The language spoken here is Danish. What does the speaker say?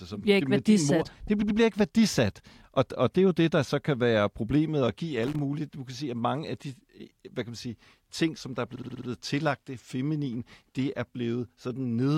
som... Det bliver ikke værdisat. Mor, det bliver ikke værdisat. Og, og det er jo det, der så kan være problemet at give alle muligt. Du kan sige, at mange af de, øh, hvad kan man sige, ting, som der er blevet tillagt det feminin, det er blevet sådan